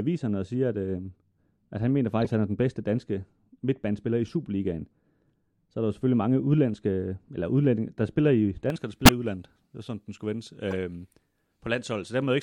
aviserne og siger, at, øh, at han mener faktisk, at han er den bedste danske midtbanespiller i Superligaen, så er der jo selvfølgelig mange udlandske, eller udlændinge, der spiller i, danskere, der spiller i udlandet. Det er sådan, den skulle vendes. Øh, på landsholdet. Så der må jo ikke